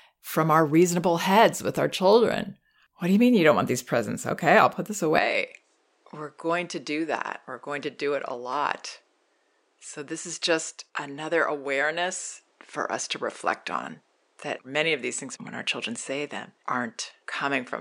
from our reasonable heads with our children. What do you mean you don't want these presents? Okay, I'll put this away. We're going to do that. We're going to do it a lot. So, this is just another awareness for us to reflect on that many of these things, when our children say them, aren't coming from